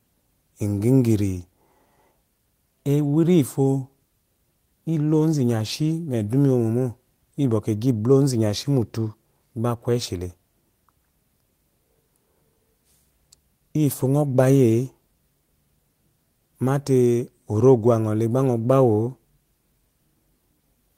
inginggiri, ewiri iyi fo llo onzu inyashi yi eduma ewo. mo lyi bwɔkwwɔ lgi lo onzu inyashi yi utu gba aku éshile, iyifo ngɔ gba yiye mate orodo angɔle gba ngɔ gba-o